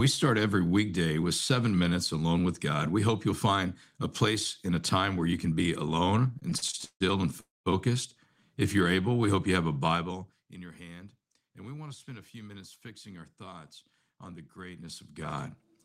start every weekday with seven minutes alone with God. We hope you'll find a place in a time where you can be alone and still and focused. If you're able, we hope you have a Bible in your hand. And we want to spend a few minutes fixing our thoughts on the greatness of God.